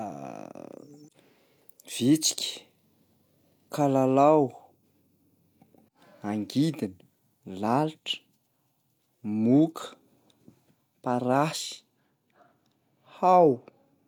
vitsika, kalalao, angidina, lalitra, moka, parasy, hao,